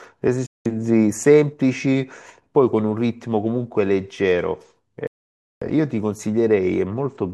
esercizi semplici poi con un ritmo comunque leggero. io ti consiglierei, è molto